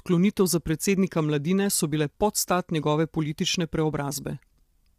odklonitev za predsednika Mladine so bile podstat njegove politične preobrazbe.